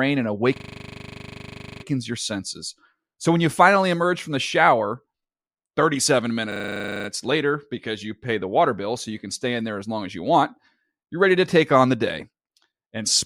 brain and awakens your senses. So when you finally emerge from the shower, 37 minutes later, because you pay the water bill so you can stay in there as long as you want, you're ready to take on the day and